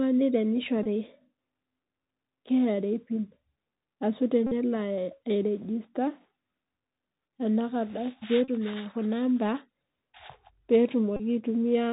teneishori KRA. Keishori ori kunaamba peyie etumoki aitumia